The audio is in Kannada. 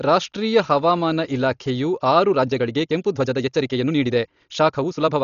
ರಾಷ್ಟ್ರೀಯ ಹವಾಮಾನ ಇಲಾಖೆಯು ಆರು ರಾಜ್ಯಗಳಿಗೆ ಕೆಂಪು ಧ್ವಜದ ಎಚ್ಚರಿಕೆಯನ್ನು ನೀಡಿದೆ, ಶಾಖವು ಸುಲಭವಾಗಿ